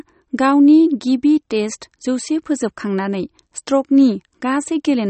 गावनि गिबि टेस्ट जौसे फोजोबखांनानै स्ट्रकनि गासै